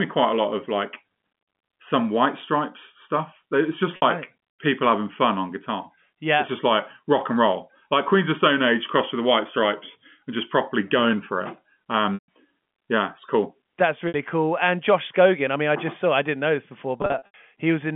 me quite a lot of like some White Stripes stuff. It's just like right. people having fun on guitar. Yeah. It's just like rock and roll. Like Queens of Stone Age crossed with the White Stripes and just properly going for it. Um, yeah, it's cool. That's really cool. And Josh Scogin, I mean, I just saw, I didn't know this before, but he was in